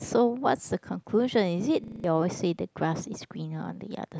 so what's the conclusion is it always say the grass is greener on the other